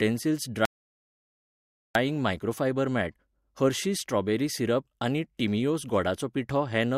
utensils drying microfiber mat, Hershey's strawberry सिरपआनी Timios गोडाचो पिठो हे नग